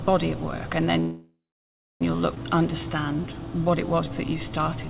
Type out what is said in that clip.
body of work, and then you'll look understand what it was that you started